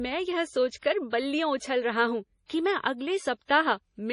मैं यह सोच कर बल्लियों उछल रहा हूँ कि मैं अगले सप्ताह